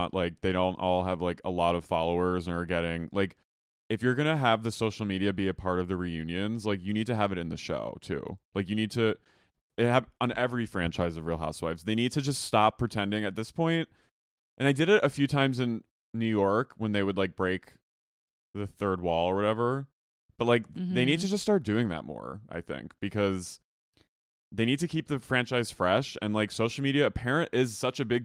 like they don't all have like a lot of followers and are getting like if you're gonna have the social media be a part of the reunions, like you need to have it in the show too. Like you need to have on every franchise of Real Housewives. They need to just stop pretending at this point. And I did it a few times in New York when they would like break the third wall or whatever. But like mm-hmm. they need to mm-hmm. just start doing that more, I think, because they need to keep the franchise fresh and like social media apparent is such a big